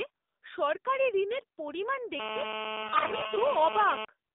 সরকারি ঋণের পরিমাণ দেখে আমি তো অবাক!